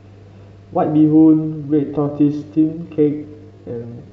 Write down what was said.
White Bee Hoon Red Tortoise Steamed Cake and